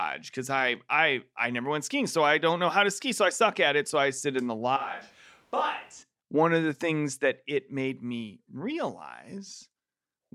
because I I I never went skiing, so I don't know how to ski, so I suck at it, so I sit in the lodge. But one of the things that it made me realize